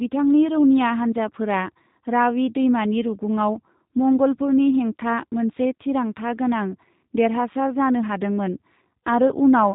बिथांनि रौनिया हानजाफोरा रावी दैमानि रुगुङाव मंगलफोरनि हैंथा मोनसे थिरांथा गोनां देरहासार जानो हादोंमोन आरो उनाव